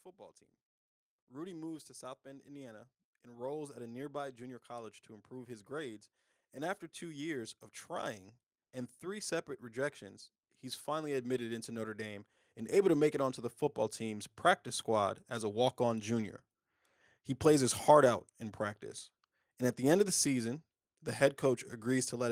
football team. Rudy moves to South Bend, Indiana, enrolls at a nearby junior college to improve his grades, and after two years of trying and three separate rejections, he's finally admitted into Notre Dame and able to make it onto the football team's practice squad as a walk on junior. He plays his heart out in practice, and at the end of the season, the head coach agrees to let